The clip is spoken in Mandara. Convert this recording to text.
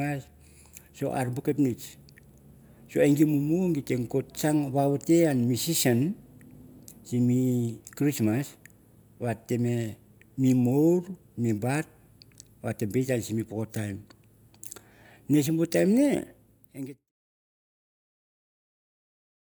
are bo kepnitch so en bu mumu ge te kang mi season. Si mi kristmas vat tem mur mi bat. Vat te bit sim mi boko time ne time ngat te voden simbu calendar